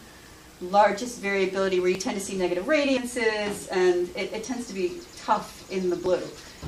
largest variability where you tend to see negative radiances and it, it tends to be tough in the blue.